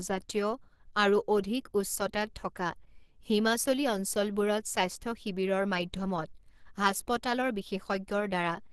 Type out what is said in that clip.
জনজাতীয় আৰু অধিক উচ্চতাত থকা হিমাচলী অঞ্চলবোৰত স্বাস্থ্য শিবিৰৰ মাধ্যমত হাস্পতালৰ বিশেষজ্ঞৰ দ্বাৰা